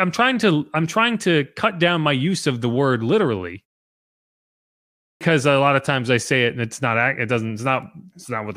I'm trying to I'm trying to cut down my use of the word literally because a lot of times I say it and it's not it doesn't it's not it's not what the